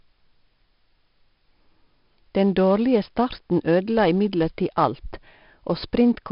Den dårlige starten ødela imidlertid alt, og sprintkongen